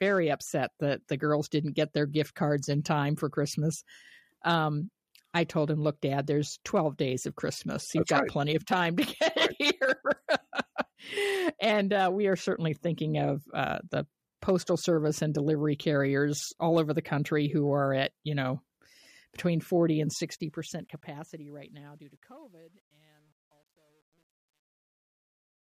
very upset that the girls didn't get their gift cards in time for Christmas. Um, I told him, look, Dad, there's 12 days of Christmas. You've That's got right. plenty of time to get it here. and uh, we are certainly thinking of uh, the postal service and delivery carriers all over the country who are at, you know, between 40 and 60% capacity right now due to COVID and also mismanagement from